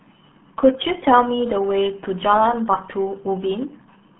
could you tell me the way to Jalan Batu Ubin